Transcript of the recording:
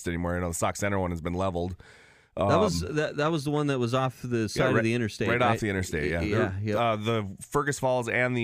anymore. I know the Sauk Centre one has been leveled. Um, that was um, that, that was the one that was off the side yeah, right, of the interstate, right, right, off the interstate. Yeah, yeah. Uh, the Fergus Falls and